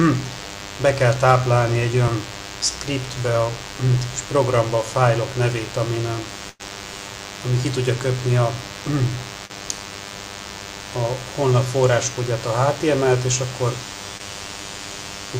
be kell táplálni egy olyan scriptbe, a kis programba a fájlok nevét, amin, ami ki tudja köpni a, a honlap forráskódját, a HTML-t, és akkor